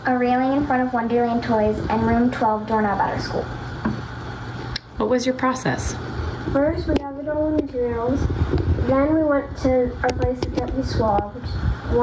a railing in front of Wonderland Toys, and room 12 doorknob out of school. What was your process? First, we gathered all the materials, then we went to our place to we swabbed. one